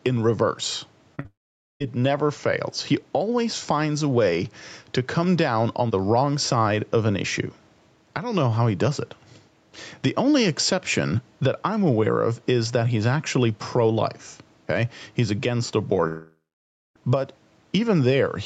in reverse, It never fails. He always finds a way to come down on the wrong side of an issue. I don't know how he does it. The only exception that I'm aware of is that he's actually pro life, okay? He's against abortion. But even there, he